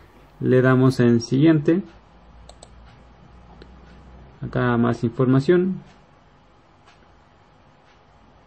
Le damos en siguiente. Acá más información.